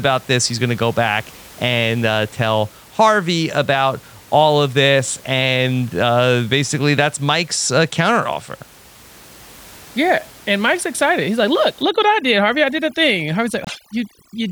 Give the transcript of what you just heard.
about this. He's going to go back and uh, tell Harvey about all of this. And uh, basically, that's Mike's uh, counteroffer. Yeah. And Mike's excited. He's like, look, look what I did, Harvey. I did a thing. Harvey's like, oh, you, you